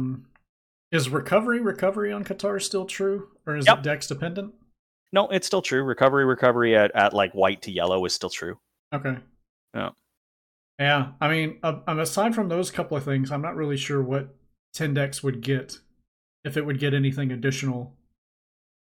Um, is recovery recovery on Katar still true, or is yep. it Dex dependent? No, it's still true. Recovery recovery at, at like white to yellow is still true. Okay. Yeah. Yeah. I mean, uh, aside from those couple of things, I'm not really sure what 10 Dex would get if it would get anything additional.